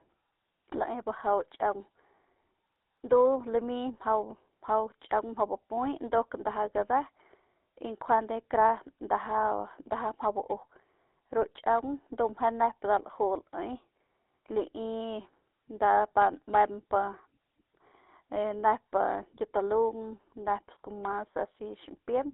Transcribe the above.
lae bajau tchaung ndu lami mjau mjau tchaung mjau bapuy nduk ndaja gude y kara ndaja mjau bau ru tchaung ndu meje nep nda laju ne lai nda nep aaa nmemp ñkiutalung u nep sku mas asi ximpiemp